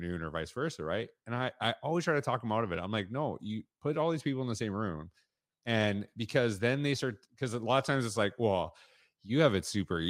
afternoon, or vice versa, right? And I I always try to talk them out of it. I'm like, no, you put all these people in the same room, and because then they start because a lot of times it's like, well, you have it super